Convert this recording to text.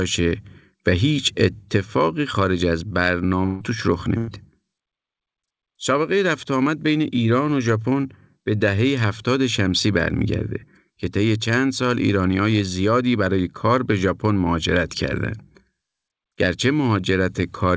جاشه و هیچ اتفاقی خارج از برنامه توش رخ نمیده. سابقه رفت آمد بین ایران و ژاپن به دهه هفتاد شمسی برمیگرده که طی چند سال ایرانی های زیادی برای کار به ژاپن مهاجرت کردند. گرچه مهاجرت کاری